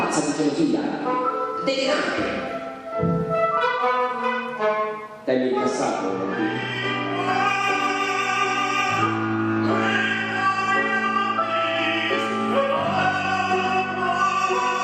pazza di gelosia, delirante. Temi il passato, non